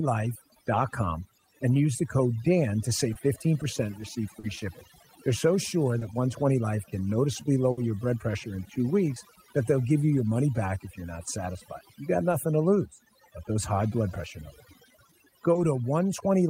and use the code DAN to save 15%, receive free shipping. They're so sure that 120 Life can noticeably lower your blood pressure in two weeks that they'll give you your money back if you're not satisfied. You got nothing to lose but those high blood pressure numbers. Go to 120life.com,